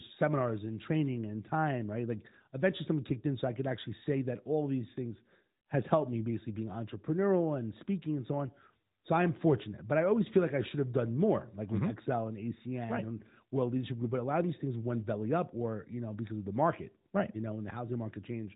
seminars and training and time, right? Like eventually something kicked in so I could actually say that all these things has helped me basically being entrepreneurial and speaking and so on. So I'm fortunate, but I always feel like I should have done more, like mm-hmm. with Excel and ACN right. and World Leadership Group. But a lot of these things went belly up or, you know, because of the market, right? You know, when the housing market changed,